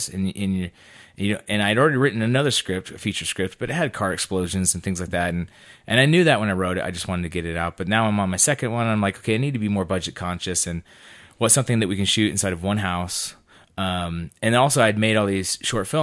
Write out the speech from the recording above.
and in you know, and I'd already written another script, a feature script, but it had car explosions and things like that, and and I knew that when I wrote it, I just wanted to get it out. But now I'm on my second one, I'm like, okay, I need to be more budget conscious, and what's something that we can shoot inside of one house. Um, and also, I'd made all these short